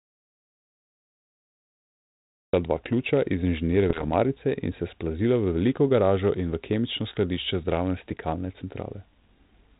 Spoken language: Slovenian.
dva ključa iz inženirjeve omarice in se splazila v veliko garažo in v kemično skladišče zraven stikalne centrale.